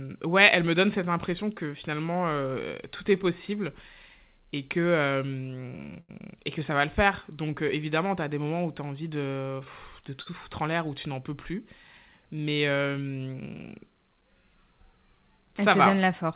ouais, elle me donne cette impression que finalement tout est possible et que, euh, et que ça va le faire. Donc euh, évidemment, tu as des moments où tu as envie de, de, tout foutre en l'air, où tu n'en peux plus. Mais euh, ça te donne la force.